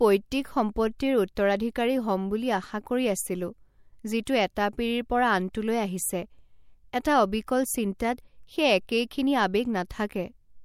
পৈত্তিক সম্পত্তিৰ উত্তৰাধিকাৰী হ'ম বুলি আশা কৰি আছিলো যিটো এটা পীৰিৰ পৰা আনটোলৈ আহিছে। এটা অবিকল চিন্তাত সেই একেইখিনি আৱেগ নাথাকে।